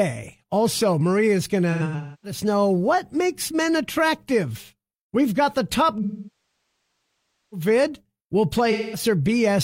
day. Also, Maria's going to let us know what makes men attractive. We've got the top COVID. We'll play or BS